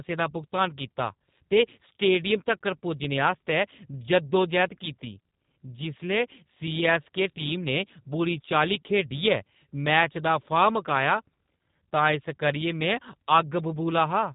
पैसे दा भुगतान कीता ते स्टेडियम तक्कर पुज्जने आस्तै जद्दोजहद कीती, जिसलै सी.ऐस्स.के. टीम ने बुरी चाल्ली खेढियै मैचै दा फाह् मकाया तां इस करियै में अग्ग बबूला हा